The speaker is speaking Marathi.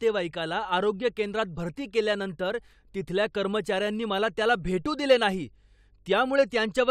नातेवाईकाला आरोग्य केंद्रात भरती केल्यानंतर तिथल्या कर्मचाऱ्यांनी मला त्याला भेटू दिले नाही. त्यामुळे त्यांच्यावर